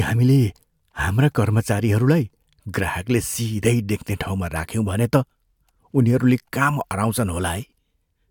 हामीले हाम्रा कर्मचारीहरूलाई ग्राहकले सिधै देख्ने ठाउँमा राख्यौँ भने त उनीहरूले काम अह्राउँछन् होला है।